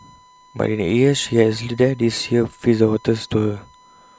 but in the eight years she has lived there this year feels the hottest to her